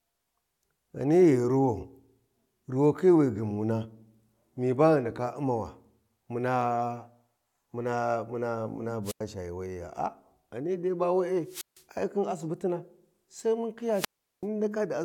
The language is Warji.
Ghani ghi Ruwan ruwakhi wi gyumuna mi ba ghu ndaka ummawa muna muna muna muna bura ca yuuwayi ya ah Ghani dai ba we’e ai khin asbitina sai mun khiya mun ndaka di